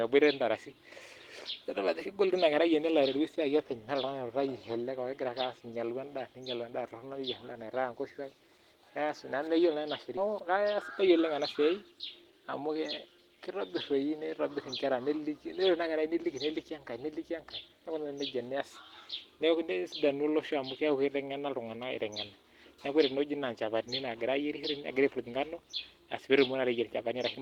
idol ajo kegoliki ina kerai amu meeta oltungani ooutaki, ninyalu endaa, ninyalu endaa naitaya nkoshuaak, nemeyiolo naa ina sheriaa neeku kisidai oleng ina siaai amu kitobirr doi kitobirr inkera neliki nelo ina kerai neliki enkae neliki enkae nesidanu olosho amu keeku kiteng'ena iltungana aitengena, neeku kore tene wueji naa nchapatini egirae aitobirr egirae aipurrj engabo peetumokini ateyier chapatini arashu